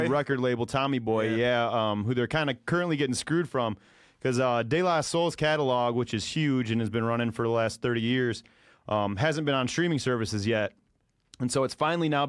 record label, Tommy Boy. Yeah, um, who they're kind of currently getting screwed from. Because uh, De La Soul's catalog, which is huge and has been running for the last 30 years, um, hasn't been on streaming services yet. And so it's finally now